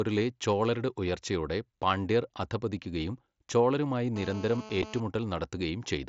ചോളരുടെ ഉയർച്ചയോടെ പാണ്ഡ്യർ അധഃപതിക്കുകയും ചോളരുമായി നിരന്തരം ഏറ്റുമുട്ടൽ നടത്തുകയും ചെയ്തു.